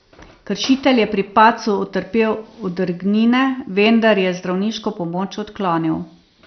Kršitelj je pri padcu utrpel odrgnine, vendar je zdravniško pomoč odklonil.